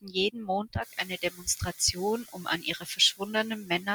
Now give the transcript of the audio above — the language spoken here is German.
jeden Montag eine Demonstration, um an ihre verschwundenen Männer